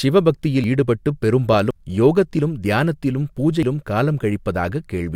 ஷிவ பக்தியில் ஈடுபட்டுப் பெரும்பாலும் யோகத்திலும் தியானத்திலும் பூஜையிலும் காலம்கழிப்பதாகக் கேள்வி.